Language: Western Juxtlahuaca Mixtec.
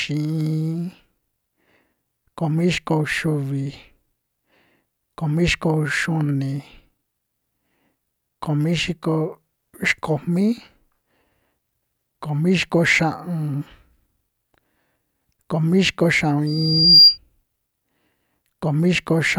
uxi iin, komi xiko uxiuvi, komi xiko uxiuni, komi xiko uxi komi, komi xiko xia'un, komixiko xia'un iin, komi xiko